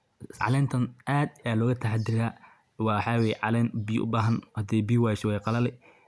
shayga soo maxa la dihi jiray